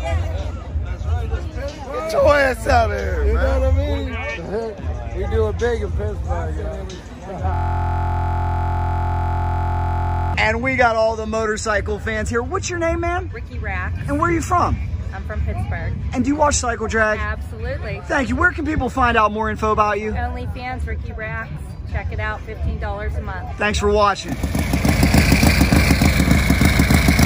ass out of here, You man. know what I mean? we do it big in Pittsburgh. and we got all the motorcycle fans here. What's your name, man? Ricky Rack. And where are you from? I'm from Pittsburgh. And do you watch Cycle Drag? Absolutely. Thank you. Where can people find out more info about you? OnlyFans, Ricky Rack. Check it out, $15 a month. Thanks for watching.